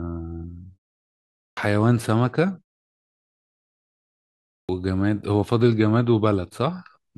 آه وحيوان سمكة وجماد هو فاضل جماد وبلد صح؟